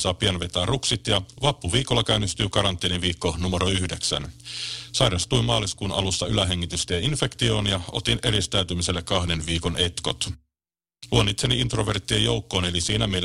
saa pian vetää ruksit ja vappuviikolla käynnistyy karanteeniviikko numero yhdeksän. Sairastuin maaliskuun alussa ylähengitysteen infektioon ja otin eristäytymiselle kahden viikon etkot. Luon itseni introverttien joukkoon, eli siinä mielessä